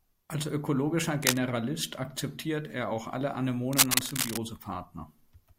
Als ökologischer Generalist akzeptiert er auch alle Anemonen als Symbiosepartner.